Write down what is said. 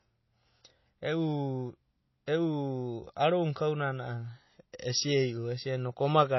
a’anana a’a arounai kaunane esiamai oma